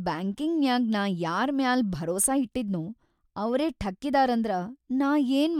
ಬ್ಯಾಂಕಿಂಗ್‌ನ್ಯಾಗ್ ನಾ ಯಾರ್‌ ಮ್ಯಾಲ್ ಭರೋಸಾ ಇಟ್ಟಿದ್ನೋ ಅವ್ರೇ ಠಕ್ಕಿದಾರಂದ್ರ ನಾ ಯೇನ್‌